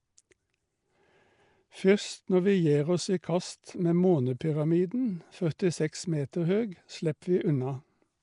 Fyrst når vi gjer oss i kast med månepyramiden , 46 meter høg , slepp vi unna.